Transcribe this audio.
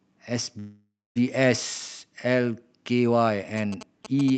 S B S L K Y and E L D